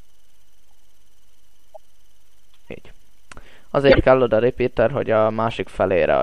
Azért kell oda repeater, hogy a másik felére a